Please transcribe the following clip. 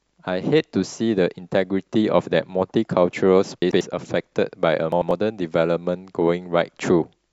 I hate to see the integrity of that multicultural space affected by a modern development going right through